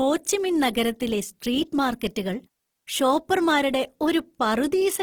ഹോ Chi Minh നഗരത്തിലെ സ്ട്രീറ്റ് മാർക്കറ്റുകൾ ഷോപ്പർമാരുടെ ഒരു പറുദീസയാണ്.